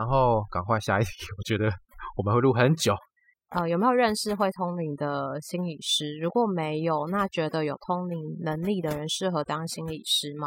后赶快下一题。我觉得我们会录很久。呃，有没有认识会通灵的心理师？如果没有，那觉得有通灵能力的人适合当心理师